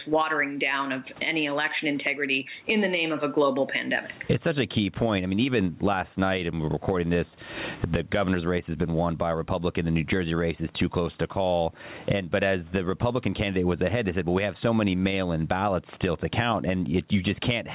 watering down of any election integrity in the name of a global pandemic. It's such a key point. I mean, even last night, and we're recording this, the governor's race has been won by a Republican. The New Jersey race is too close to call. And but as the Republican candidate was ahead, they said, "Well, we have so many mail-in ballots still to count, and it, you just can't